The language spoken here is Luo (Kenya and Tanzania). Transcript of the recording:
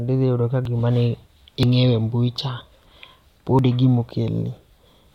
idhiyudo ka gi ma ni inyiewo e mbui cha pod e gima okelni